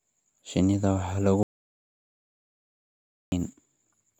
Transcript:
Shinnida waxaa lagu bean.